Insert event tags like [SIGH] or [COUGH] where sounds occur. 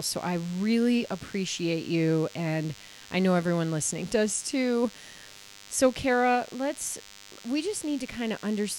So I really appreciate you and I know everyone listening [LAUGHS] does too. So Kara, let's we just need to kind of understand